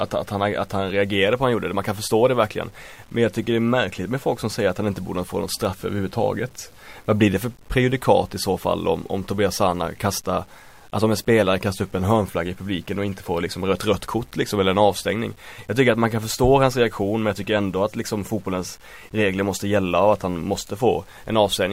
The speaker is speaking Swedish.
att, att, han, att han reagerade på vad han gjorde Man kan förstå det verkligen. Men jag tycker det är märkligt med folk som säger att han inte borde få något straff överhuvudtaget. Vad blir det för prejudikat i så fall om, om Tobias Anna kastar Alltså om en spelare kastar upp en hörnflagga i publiken och inte får liksom rött rött kort liksom eller en avstängning. Jag tycker att man kan förstå hans reaktion men jag tycker ändå att liksom fotbollens regler måste gälla och att han måste få en avstängning